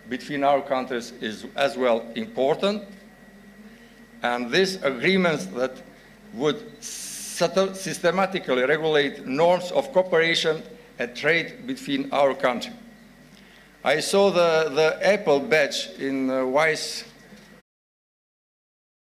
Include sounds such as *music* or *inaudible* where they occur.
between our countries is as well important. And these agreements that would systematically regulate norms of cooperation and trade between our countries. I saw the, the Apple badge in the uh, Vice Premier *laughs*